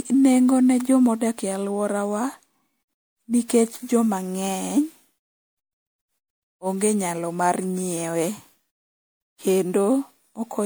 nengo ne joma odak e alworawa nikech joma ng'eny onge nyalo mar nyiewe. Kendo